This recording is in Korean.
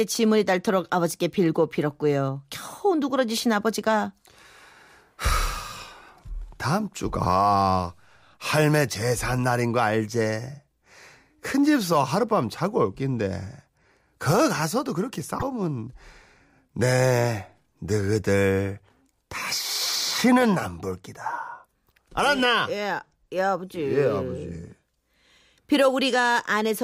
지문이 닳도록 아버지께 빌고 빌었고요. 겨우 누그러지신 아버지가 다음 주가 할매 재산 날인 거 알제? 큰 집서 하룻밤 자고 올 낀데 거 가서도 그렇게 싸우면 네 너희들 다시는 안볼 기다 알았나? 예, 예, 예 아버지 예 아버지 비록 우리가 안에서